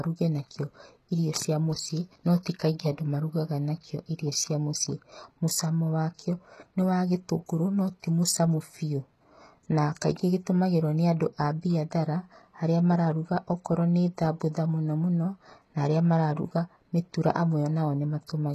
aruge nakĩo irio cia mũciĩ no tikaingĩ andũ marugaga nakĩo irio cia mũciĩ. Mũcamo wakĩo nĩ wa gĩtũngũrũ no tĩ mũcamo biũ na kaingĩ gĩtũmagĩrwo nĩ andũ abiathara arĩa mararuga okorwo nĩ thabutha mũnomũno na aria mararuga mĩtura amwe nao nĩmatũmagĩra